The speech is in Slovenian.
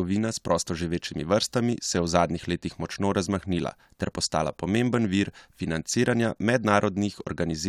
trgovina s prostoživečimi vrstami se je v zadnjih letih močno razmahnila ter postala pomemben vir financiranja mednarodnih